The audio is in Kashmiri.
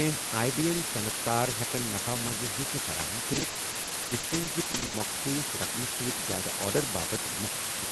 کینٛہہ آی ڈین صنعت کار ہٮ۪کَن نفع منٛز حِصہٕ فراہم کٔرِتھ، یِتھ کٔنۍ زِ کُنہِ مخصوٗص رقمہٕ سۭتۍ زِیٛادٕ آرڈر باپتھ مُفت